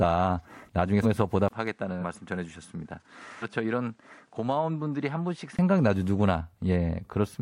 배웠다. 나중에 성공해서 보답하겠다는 말씀 전해주셨습니다. 그렇죠. 이런 고마운 분들이 한 분씩 생각나죠. 누구나. 예, 그렇습니다.